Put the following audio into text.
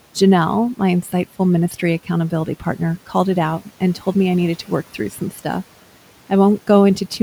Janelle, my insightful ministry accountability partner, called it out and told me I needed to work through some stuff. I won't go into too